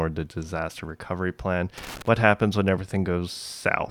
or the disaster recovery plan. What happens when everything goes south,